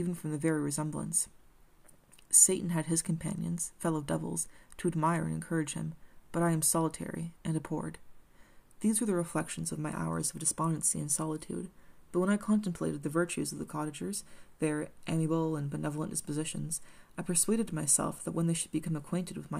even from the very resemblance. Satan had his companions, fellow devils, to admire and encourage him, but I am solitary and abhorred. These were the reflections of my hours of despondency and solitude. But when I contemplated the virtues of the cottagers, their amiable and benevolent dispositions, I persuaded myself that when they should become acquainted with my